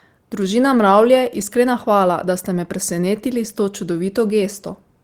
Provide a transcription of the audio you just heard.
Družina Mravlje, iskrena hvala, da ste me presenetili s to čudovito gesto!